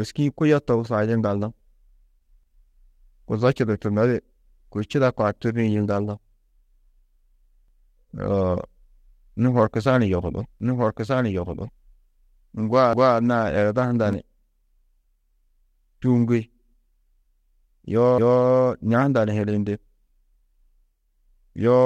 êriski-ĩ kuyo togusã yiŋgaldu kuzo čudurtunodi kôi čidakã tûrrĩ yiŋgaldu nû horkusa ni yohudú, ŋgo anna-ã ereda hunda ni čûuŋgi, yoo ña hunda ni hiliyindi, yoo